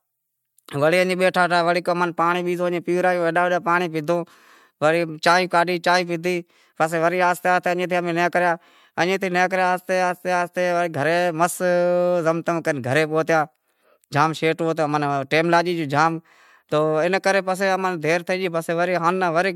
وڑے ایئں بیٹھا بیٹھا وڑی اماں ناں پانڑی بیزو پیورایو ہیڈاں ہوڈاں پانڑی پیدہو وڑے چانہیں کاڑہی چاینہیں پیدہی پسے وڑے آہستے آہستے ایئں تھی نیکریا، ایئں تھی نیکرے آہستے آہستے وڑے گھرے مس جم تم کرے گھرے پہوچیا جام شیٹو ہتو تو ٹیم لاگی گیو جام تو اینے کرے پسے امیں دیر تھئی گئی پسے وڑے آن